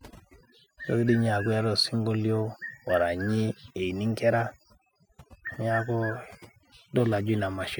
nitoki dii ninye aaku eetae osinkolio oranyi eini inkera niaku idol ajo ina masho